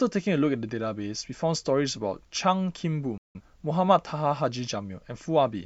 taking a look at the database we found stories about Chan Kim Boon Mohamed Taha Haji Jamil and Foo Ah Bee